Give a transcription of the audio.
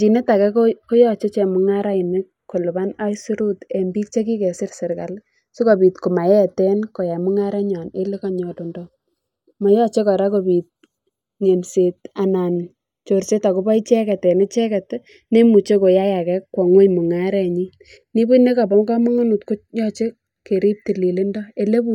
Chanchinet age koyochei chemung'arainik kolipan aisurut eng biik chekikosir serkali sikobit komaete koyai mung'are eng olekamakta. mayachei kora kobiit terset anan terset eng icheket eng icheket. Nemuchei koyai age kowa ng'weny mung'arenyi. Nibuch nekabo komonut ko yachei kerip tililindo elepuren